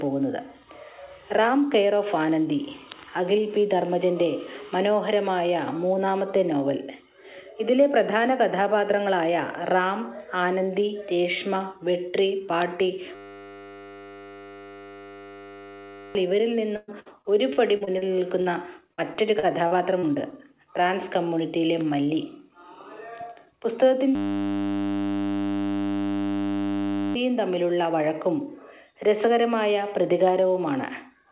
പോകുന്നത് Ram care of Anandi Akhil P ധർമ്മജൻ്റെ മനോഹരമായ മൂന്നാമത്തെ നോവൽ ഇതിലെ പ്രധാന കഥാപാത്രങ്ങളായ റാം ആനന്ദി രേഷ്മ വെട്രി പാട്ടി ഇവരിൽ നിന്നും ഒരു പടി മുന്നിൽ നിൽക്കുന്ന മറ്റൊരു കഥാപാത്രമുണ്ട് ട്രാൻസ് കമ്മ്യൂണിറ്റിയിലെ മല്ലി പുസ്തകത്തിൻ്റെ ആനന്ദിയും തമ്മിലുള്ള വഴക്കും രസകരമായ പ്രതികാരവുമാണ്